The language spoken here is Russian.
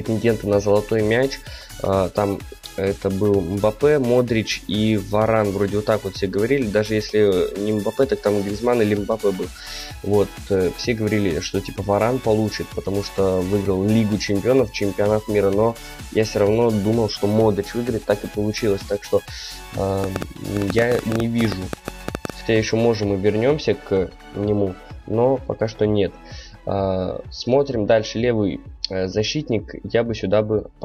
претенденты на золотой мяч, а, там это был Мбаппе, Модрич и Варан, вроде вот так вот все говорили, даже если не Мбаппе, так там Гризман или Мбаппе был. Вот, э, все говорили, что типа Варан получит, потому что выиграл Лигу Чемпионов, Чемпионат мира, но я все равно думал, что Модрич выиграет, так и получилось, так что э, я не вижу считаю, еще можем и вернемся к нему, но пока что нет. А, смотрим дальше. Левый э, защитник. Я бы сюда бы